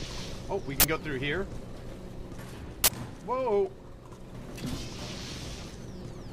Oh, we can go through here. Whoa.